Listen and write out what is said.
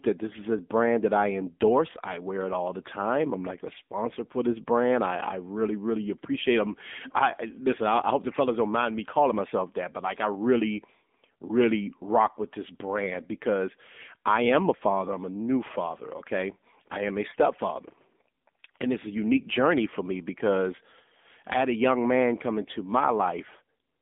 that this is a brand that I endorse. I wear it all the time. I'm like a sponsor for this brand. I, I really, really appreciate them. I, listen, I, I hope the fellas don't mind me calling myself that, but like I really, really rock with this brand because I am a father. I'm a new father. Okay. I am a stepfather. And it's a unique journey for me because I had a young man come into my life